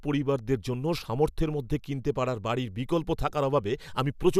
পরিবারদের জন্য সামর্থ্যের মধ্যে কিনতে পারার বাড়ির বিকল্প থাকার অভাবে আমি প্রচণ্ড